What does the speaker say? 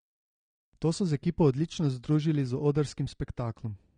To so z ekipo odlično združili z odrskim spektaklom.